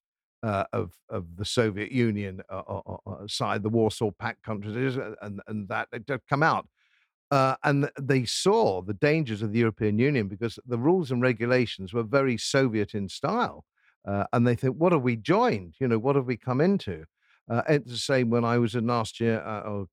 uh, of of the Soviet Union uh, uh, uh, uh side, the Warsaw Pact countries, and and that it had come out. Uh, and they saw the dangers of the European Union because the rules and regulations were very Soviet in style. Uh, and they think, what have we joined? You know, what have we come into? Uh, it's the same when I was in last year, or a